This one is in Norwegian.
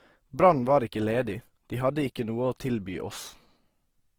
Brann var ikke ledig, de hadde ikke noe å tilby oss.